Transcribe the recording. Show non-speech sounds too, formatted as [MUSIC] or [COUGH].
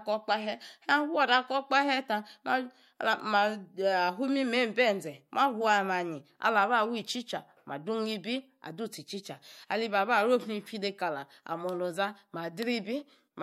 akor okpahe i hang fuodor akor okpahe ta̱ [HESITATION] ma hui mimaim benze ma hua manyi alahaba wi-chicha, ma dung ibi adusti ichicha. Alibahaba rom nichui calam. ami oloza ma dribi̱